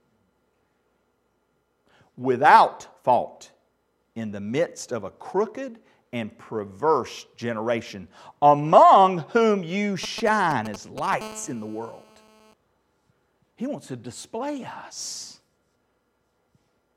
without fault in the midst of a crooked and perverse generation, among whom you shine as lights in the world. He wants to display us.